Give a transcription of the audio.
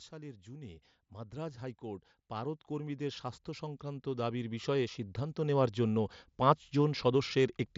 সালের জুনে মাদ্রাজ হাইকোর্ট, পারদ কর্মীদের স্বাস্থ্য সংক্রান্ত দাবির বিষয়ে সিদ্ধান্ত নেওয়ার জন্য, পাঁচ জন সদস্যের একটি